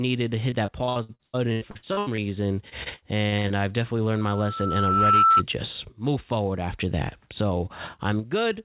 needed to hit that pause button for some reason, and I've definitely learned my lesson and I'm ready to just move forward after that. So, I'm good